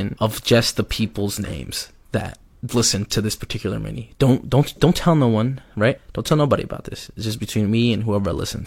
of just the people's names that listen to this particular mini. Don't don't don't tell no one, right? Don't tell nobody about this. It's just between me and whoever listens,